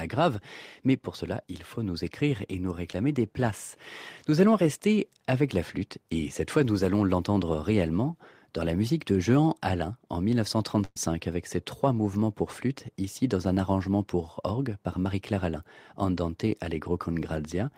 Grave. Mais pour cela, il faut nous écrire et nous réclamer des places. Nous allons rester avec la flûte et cette fois, nous allons l'entendre réellement dans la musique de Jehan Alain en 1935 avec ses trois mouvements pour flûte, ici dans un arrangement pour orgue par Marie-Claire Alain, Andante allegro con grazia,